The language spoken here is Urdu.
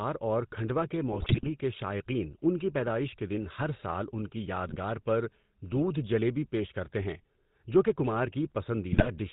اور کھنڈوا کے موسیقی کے شائقین ان کی پیدائش کے دن ہر سال ان کی یادگار پر 'دودھ جلیبی' پیش کرتے ہیں، جو کہ کمار کی پسندیدہ ڈش